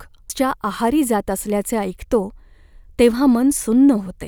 ड्रग्जच्या आहारी जात असल्याचे ऐकतो तेव्हा मन सुन्न होते.